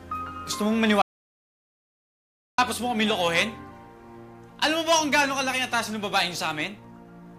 Gusto mong maniwala Matapos mo kami lokohin? Alam mo ba kung gaano kalaki ang taas ng babae niyo sa amin?